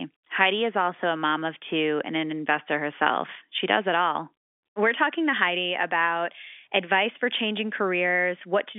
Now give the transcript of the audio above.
Heidi is also a mom of two and an investor herself. She does it all. We're talking to Heidi about advice for changing careers, what to